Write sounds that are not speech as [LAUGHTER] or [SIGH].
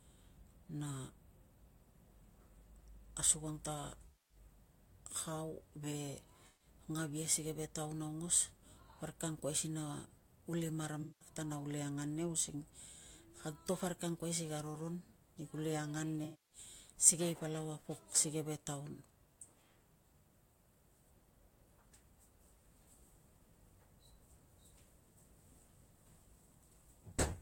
Na asukang ta kau ve ngavia si keve taun aongos parik ka angkuai si na uli maramarak ta na uli angan nia using [NOISE] kag to parik ka angkuai si ka roron ni kuli angan sikei palau a pok si keve taun.